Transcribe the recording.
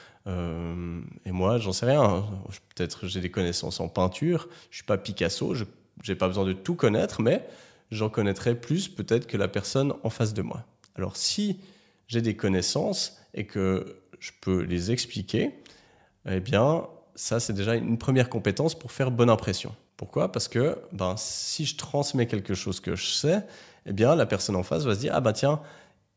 Euh, et moi, j'en sais rien. Hein. Peut-être j'ai des connaissances en peinture. Je ne suis pas Picasso j'ai pas besoin de tout connaître, mais j'en connaîtrai plus peut-être que la personne en face de moi. Alors si j'ai des connaissances et que je peux les expliquer, eh bien ça c'est déjà une première compétence pour faire bonne impression. Pourquoi Parce que ben, si je transmets quelque chose que je sais, eh bien la personne en face va se dire ah ben tiens